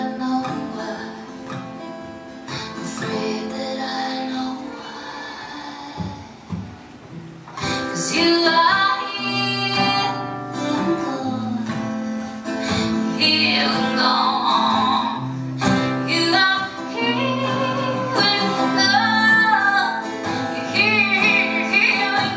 天空都。